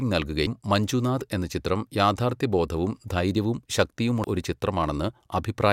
നൽകുകയും മഞ്ജുനാഥ് എന്ന ചിത്രം യാഥാർത്ഥ്യബോധവും ധൈര്യവും ശക്തിയുമുള്ള ഒരു ചിത്രമാണെന്ന്